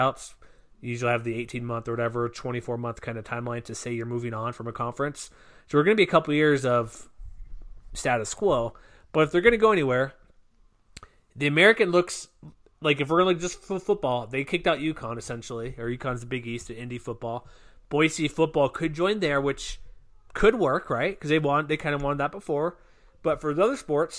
out. You usually have the 18 month or whatever, 24 month kind of timeline to say you're moving on from a conference. So we're going to be a couple years of status quo. But if they're going to go anywhere, the American looks like if we're going to just football, they kicked out UConn essentially, or UConn's the Big East, indie football. Boise football could join there, which could work, right? Because they want they kind of wanted that before. But for the other sports,